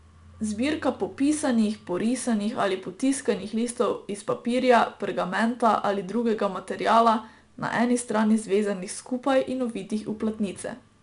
Zbirka popisanih, porisanih ali potiskanih listov iz papirja, pergamenta ali drugega materiala, na eni strani zvezanih skupaj in ovitih v platnice.